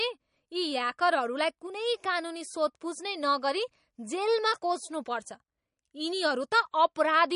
यी ह्याकरहरूलाई कुनै कानुनी सोधपुछ नै नगरी जेलमा कोच्नुपर्छ। यिनीहरू त अपराधी